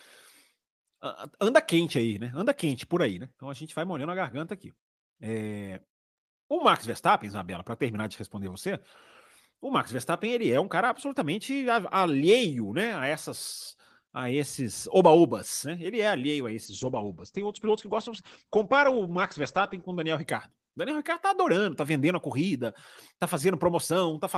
anda quente aí, né? Anda quente por aí, né? Então a gente vai molhando a garganta aqui. É... O Max Verstappen, Isabela, para terminar de responder você, o Max Verstappen ele é um cara absolutamente alheio, né, a essas a esses oba-obas, né? Ele é alheio a esses oba-obas. Tem outros pilotos que gostam. Compara o Max Verstappen com o Daniel Ricardo. O Daniel Ricardo tá adorando, tá vendendo a corrida, tá fazendo promoção, tá